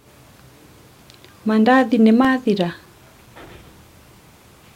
mandathi nĩmathira?